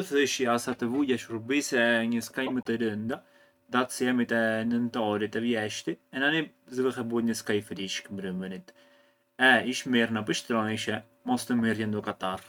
thëshja sa të vuje shurbise një skaj më të rënda, dat’se jemi te Nëntori, te Vjeshti e nani zë fill e bunë një skaj frishk mbrënvenit, e ish mirë na pështronishe, mos të mirrje ndo katarrë.